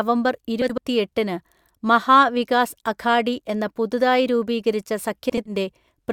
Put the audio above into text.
November ഇരുപത്തിഎട്ടിന് മഹാ വികാസ് അഘാഡി എന്ന പുതുതായി രൂപീകരിച്ച സഖ്യത്തിൻ്റെ